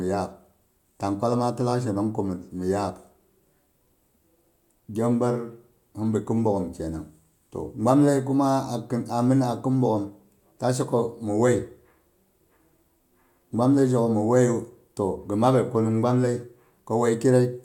yaab, tangkwe maa ti lak shenong komi yaab. Gyongbəor si bi khin bogghum kenang. To gbamlai kuma, a min a khim bogghom ta sheko mi waii, abamlai zhe komi waiiyu, to gi mabəi koni ambai, ko waii kiraii